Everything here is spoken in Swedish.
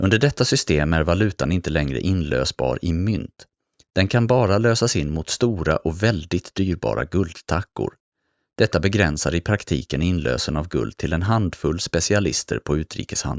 under detta system är valutan inte längre inlösbar i mynt. Den kan bara lösas in mot stora och väldigt dyrbara guldtackor. Detta begränsar i praktiken inlösen av guld till en handfull specialister på utrikeshandeln.